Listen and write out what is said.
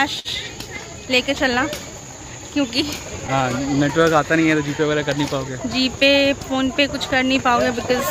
cash um, लेके चलना क्योंकि नेटवर्क हाँ, आता नहीं है तो जीपे वगैरह कर नहीं पाओगे जीपे फ़ोन पे कुछ कर नहीं पाओगे बिकॉज